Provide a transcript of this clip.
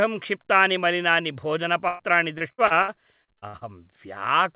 क्षिप्तानि मलिनानि भोजनपात्राणि दृष्ट्वा अहं व्याकुलः